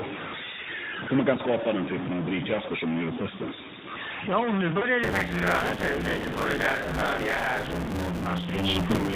Hur man kan skapa den typen av drivkrafter som ni är ute efter. Ja, och nu börjar det faktiskt röra sig lite på det där, hörde jag här. För nu, man springer in i olika